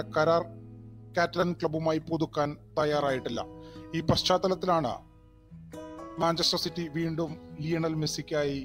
കരാർ കാറ്റലൻ ക്ലബുമായി പുതുക്കാൻ തയ്യാറായിട്ടില്ല ഈ പശ്ചാത്തലത്തിലാണ് മാഞ്ചസ്റ്റർ സിറ്റി വീണ്ടും ലിയണൽ മെസ്സിക്കായി